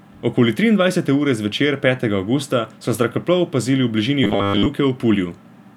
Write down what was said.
Okoli triindvajsete ure zvečer petega avgusta so zrakoplov opazili v bližini vojne luke v Pulju.